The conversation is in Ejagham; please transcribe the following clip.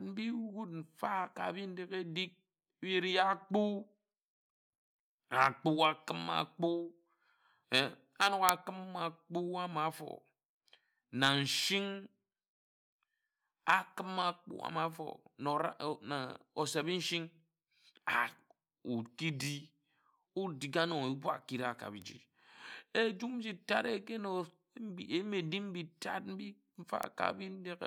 mbi wud mfa ka bindeghe edik eri akpū akpūakim akpú anōk akim akpū ama afo na nshing akim akpū ama afo na osebe nshing oki di odik āno nyubi akira ka biji ejum nji tād again o eyim mbim mbi tād mfa ka Bindeghe